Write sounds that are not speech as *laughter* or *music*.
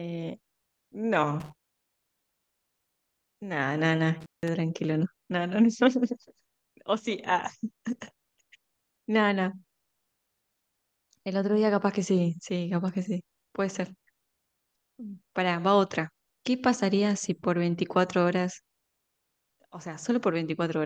Eh, no, nada, nada, nada, tranquilo, no. No, no, no. *laughs* O sí, ah, nada, nada. El otro día capaz que sí, sí, capaz que sí. Puede ser. Pará, va otra. ¿Qué pasaría si por 24 horas, o sea, solo por 24